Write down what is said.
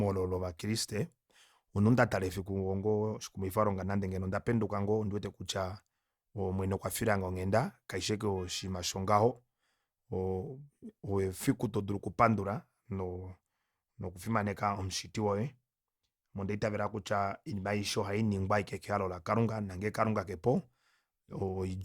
lovakriste omunhu ndatala efiku onga oshikumwifalonga nande ngeno onda panduka ngoo ondiwete kutya omwene okwafilange onghenda kaifi ashike oshinima shongaho efiku todulu okupandula noo nokufimaneka omushiti woye ame onda itavela kutya oinima aishe ohaningwa ashike kehalo lakalunga nongee kalunga kepo oidjuu